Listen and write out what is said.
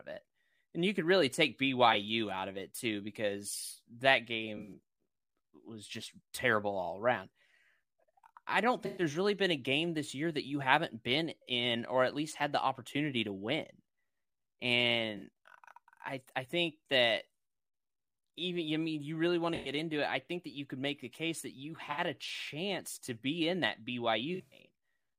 of it and you could really take byu out of it too because that game was just terrible all around i don't think there's really been a game this year that you haven't been in or at least had the opportunity to win and i i think that even I mean, you really want to into it. I think that you could make the case that you had a chance to be in that BYU game,